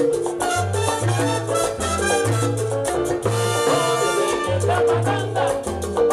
Matanda.